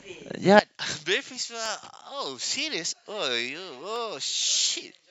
ya very oh serious oh you oh !shit!